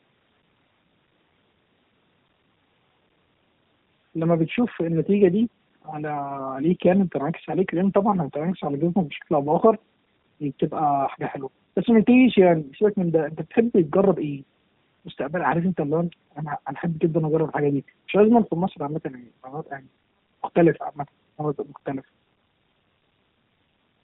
لما بتشوف النتيجه دي على عليك يعني بتنعكس عليك لان طبعا هتنعكس على جسمك بشكل او باخر دي بتبقى حاجه حلوه بس ما تيجيش يعني سيبك من ده انت بتحب تجرب ايه مستقبل عارف انت اللي هو انا انا احب جدا اجرب الحاجه دي مش لازم في مصر عامه يعني يعني مختلفه عامه مناطق مختلفه